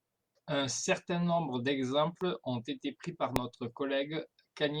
Un certain nombre d’exemples ont été pris par notre collègue Gagnaire